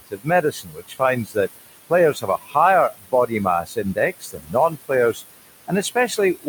Medicine, which finds that players have a higher body mass index than non players, and especially